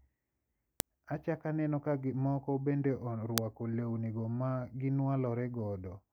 Achak aneno ka moko bende orwako lewni go ma ginwalore godo.